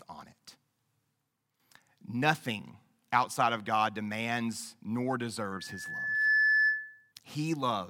on it. Nothing outside of God demands nor deserves his love he loves